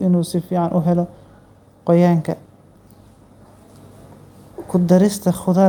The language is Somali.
inuu sifican uhelo qoyaanka. Kudarista qudhaar